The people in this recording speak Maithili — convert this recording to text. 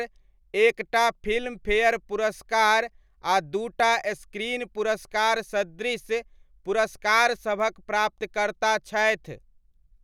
एक टा फिल्मफेयर पुरस्कार आ दू टा स्क्रीन पुरस्कार सदृश पुरस्कार सभक प्राप्तकर्ता छथि।